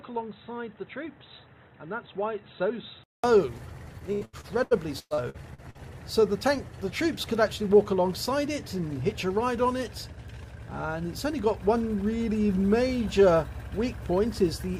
alongside the troops, and that's why it's so slow, incredibly slow. So the tank, the troops could actually walk alongside it and hitch a ride on it, and it's only got one really major weak point is the